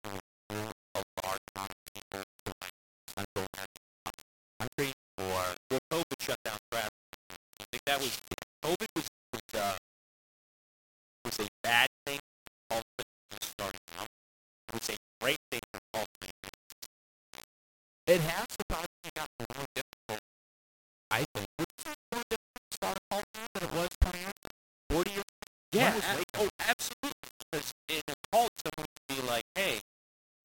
to recruit a large amount of people to like a Central American co- country or. Well, COVID shut down travel for a while, so I think that was shit. COVID was was uh was a bad thing for cults that were just starting out. It was a great thing for cults that have been existing for a while. It has surprisingly gotten more difficult, I think. Would you say it's more difficult to start a cult now than it was 20 years ago, 40 years ago? Yeah. A- oh, absolutely. Because in a cult, someone could be like, hey,